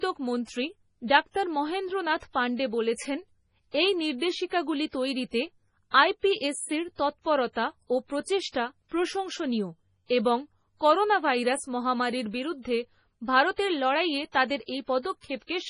মন্ত্রী ডাক্তার মহেন্দ্র নাথ পান্ডে বলেছেন, এই নির্দেশিকাগুলি তৈরিতে আইপিএসসির তৎপরতা ও প্রচেষ্টা প্রশংসনীয় এবং করোনাভাইরাস মহামারীর বিরুদ্ধে ভারতের লড়াইয়ে তাদের এই পদক্ষেপকে